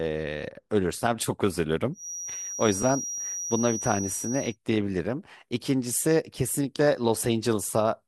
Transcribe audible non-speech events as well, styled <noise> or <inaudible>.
e, ölürsem <laughs> çok üzülürüm. O yüzden buna bir tanesini ekleyebilirim. İkincisi kesinlikle Los Angeles'a